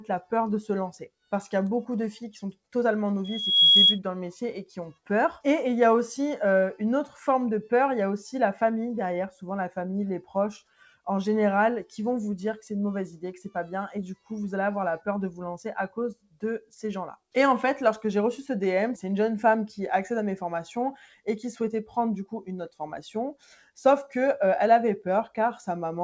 la peur de se lancer parce qu'il y a beaucoup de filles qui sont totalement novices et qui débutent dans le métier et qui ont peur. Et il y a aussi euh, une autre forme de peur, il y a aussi la famille derrière, souvent la famille, les proches, en général qui vont vous dire que c'est une mauvaise idée, que c'est pas bien et du coup vous allez avoir la peur de vous lancer à cause de ces gens-là. Et en fait, lorsque j'ai reçu ce DM, c'est une jeune femme qui accède à mes formations et qui souhaitait prendre du coup une autre formation, sauf que euh, elle avait peur car sa maman,